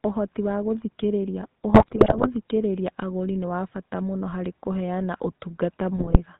Ũhoti wa gũthikĩrĩria: Ũhoti wa gũthikĩrĩria agũri nĩ wa bata mũno harĩ kũheana ũtungata mwega.